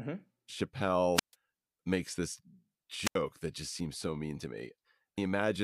Mm-hmm. Chappelle makes this joke that just seems so mean to me. He imagines